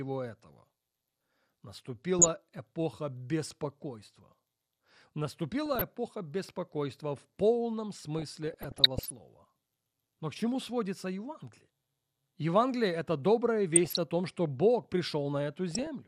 этого. Наступила эпоха беспокойства. Наступила эпоха беспокойства в полном смысле этого слова. Но к чему сводится Евангелие? Евангелие – это добрая весть о том, что Бог пришел на эту землю.